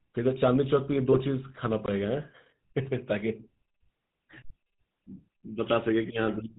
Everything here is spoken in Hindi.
फिर तो चांदनी चौक पे ये दो चीज खाना पड़ेगा हैं? ताकि बता सके कि यहाँ अच्छा